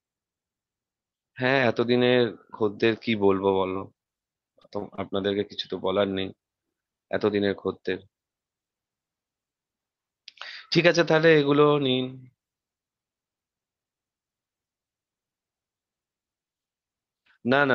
হ্যাঁ এতদিনের খদ্দের কি বলবো বলো তোম- আপনাদেরকে কিছু তো বলার নেই এতদিনের খদ্দের ঠিক আছে তাহলে এগুলো নিন না না